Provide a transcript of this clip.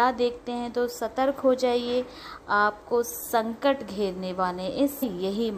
देखते हैं तो सतर्क हो जाइए आपको संकट घेरने वाले इस यही